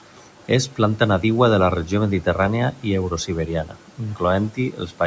És planta nadiua de la regió mediterrània i eurosiberiana, incloent-hi els